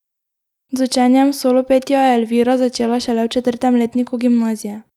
Z učenjem solopetja je Elvira začela šele v četrtem letniku gimnazije.